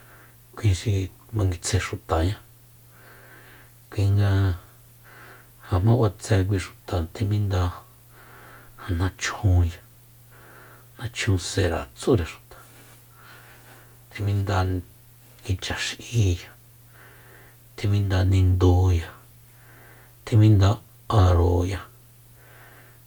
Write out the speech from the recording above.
kui xi manguitsjae xutañá kuinga ja jma b'atse kuita tjiminda ja nachjunya nachjun sera tsúre xuta tjiminda kichax'íya tjiminda ninduya tjiminda aroya